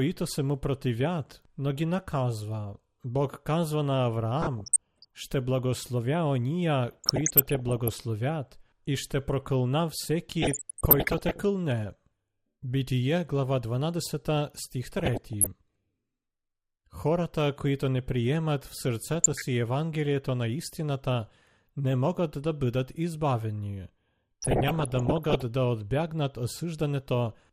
които се му противят, но ги наказва. Бог казва на Авраам, ще благословя ония, които те благословят, и ще прокълна всеки, който те кълне. Битие, глава 12, стих 3. Хората, които не приемат в сърцето си Евангелието на истината – не могат да бъдат избавени. Те няма да могат да отбягнат осъждането,